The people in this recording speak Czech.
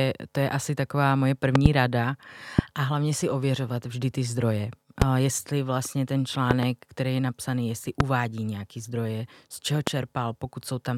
to je asi taková moje první rada a hlavně si ověřovat vždy ty zdroje jestli vlastně ten článek, který je napsaný, jestli uvádí nějaký zdroje, z čeho čerpal, pokud jsou tam